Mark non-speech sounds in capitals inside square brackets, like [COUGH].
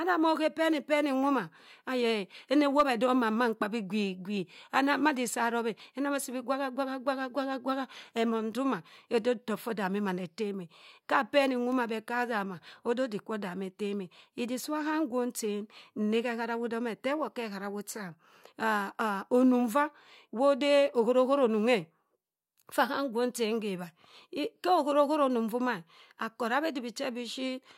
Ada mo ghe penny penny nwo ma, ayie enne wobha edop mann mankpah beh gwi gwi. madisa arop eh aname esi bih gwaha gwaha gwaha gwaha. Emong ndo nya edeh ofok ffo adami mann etem eh. Kha penny nwoma beh aka azama ode odik kwo odamo etem e. idik si kham ngwong chen nne gha eharawu domeh e. t'ewot khe eharawu chan, [UNINTELLIGIBLE] anung vaa wa ode ohoro horo nung ehe. ffa ham ngwung chen nhebha e. Ho ahoro horo nung voma e, aka arabha che bishit.